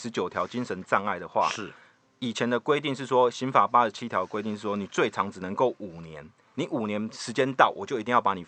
十九条精神障碍的话，是以前的规定是说，刑法八十七条规定说，你最长只能够五年，你五年时间到，我就一定要把你